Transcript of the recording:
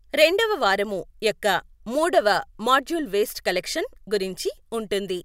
రెండవ వారము యొక్క మొూడవ మాడ్యూల్ వేస్ట్ కలెక్షన్ గురించి ఉంటుంది.